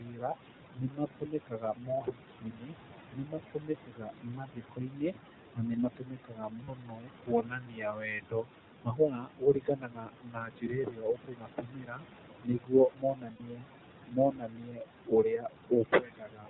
wĩra nĩmatũmĩkaga mohiki-inĩ nĩmatũmĩkaga mathiko-inĩ na nĩmatũmĩkaga mũno kũonania wendo. Mahũa kũringanaga na njĩra ĩrĩa ũkũmatũmĩra nĩgũo monanie ũrĩa ũkwendaga